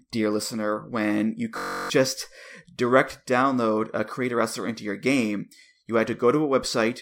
dear listener, when you couldn't just direct download a creator wrestler into your game. You had to go to a website,